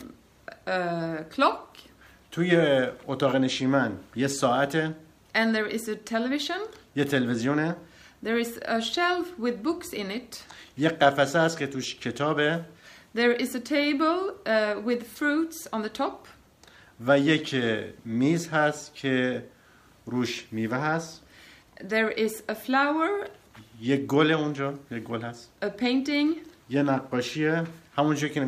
a clock توی اتاق نشیمن یه ساعته And there is a television یه تلویزیونه There is a shelf with books in it یه قفسه هست که توش کتابه There is a table uh, with fruits on the top و یک میز هست که روش میوه هست There is a flower گل اونجا گل هست a painting یه نقاشیه همونجا که